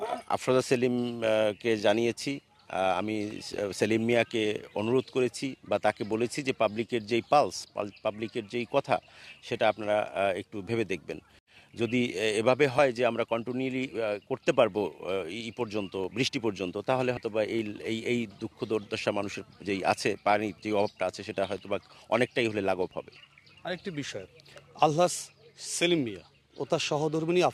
আফরোজা সেলিমকে জানিয়েছি আমি সেলিম মিয়াকে অনুরোধ করেছি বা তাকে বলেছি যে পাবলিকের যেই পালস পাবলিকের যেই কথা সেটা আপনারা একটু ভেবে দেখবেন যদি এভাবে হয় যে আমরা কন্টিনিউলি করতে পারবো ই পর্যন্ত বৃষ্টি পর্যন্ত তাহলে হয়তো বা এই এই এই দুঃখ দুর্দশা মানুষের যেই আছে পানির যে অভাবটা আছে সেটা হয়তো বা অনেকটাই হলে লাঘব হবে আরেকটি বিষয় আল্লাহ সেলিম মিয়া ও তার সহধর্মিনী